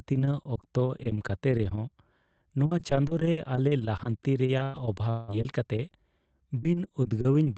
ᱛᱤᱱᱟᱹᱜ ᱚᱠᱛᱚ ᱮᱢ ᱠᱟᱛᱮ ᱨᱮᱦᱚᱸ, ᱱᱚᱶᱟ ᱪᱟᱸᱫᱚ ᱨᱮ ᱟᱞᱮ ᱞᱟᱦᱟᱱᱛᱤ ᱨᱮᱭᱟᱜ ᱚᱵᱷᱟᱵ ᱧᱮᱞ ᱠᱟᱛᱮ ᱵᱤᱱᱼᱩᱫᱜᱟᱹᱣᱤᱧ